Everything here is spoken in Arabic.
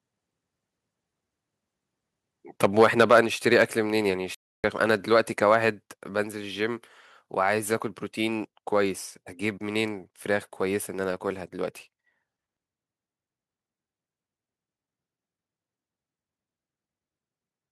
طب واحنا بقى نشتري اكل منين يعني نشتري فراخ انا دلوقتي كواحد بنزل الجيم وعايز اكل بروتين كويس اجيب منين فراخ كويسة ان انا اكلها دلوقتي